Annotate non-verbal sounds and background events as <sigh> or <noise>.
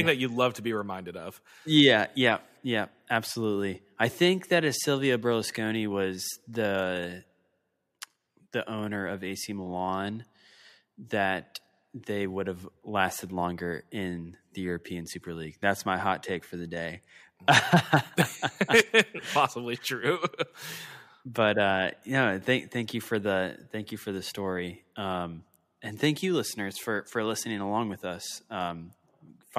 it, that you love to be reminded of. Yeah, yeah, yeah, absolutely. I think that if Silvio Berlusconi was the the owner of AC Milan that they would have lasted longer in the European Super League. That's my hot take for the day. <laughs> Possibly true. but uh you know, thank thank you for the thank you for the story. Um and thank you listeners for for listening along with us. Um